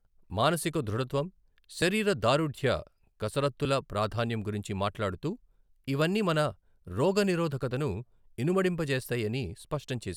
మానసిక దృఢత్వం, శరీర దారుఢ్య కసరత్తుల ప్రాధాన్యం గురించి మాట్లాడుతూ, ఇవన్నీ మన రోగనిరోధకతను ఇనుమడింపజేస్తాయని స్పష్టం